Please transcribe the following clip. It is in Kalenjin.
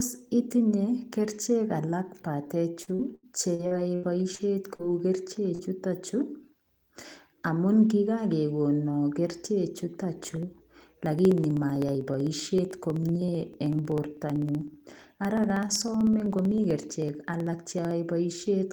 itinyei kercheek alaak kobateen chuu ,che yae boisiet ko uu kercheek chutoon chuu amuun kia kegonaan kercheek chutoon chuu lakini mayani boisiet komyei en borto nyuun, ara kasamee ingo kercheek alaak che yae boisiet